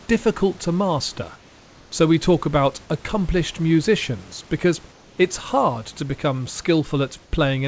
difficult to master. So, we talk about accomplished musicians because it's hard to become skillful at playing an